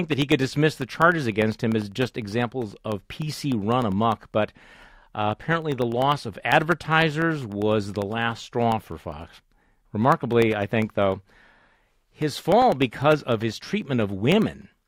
that he could dismiss the charges against him as just examples of PC run amok. But uh, apparently, the loss of advertisers was the last straw for Fox. Remarkably, I think, though, his fall because of his treatment of women,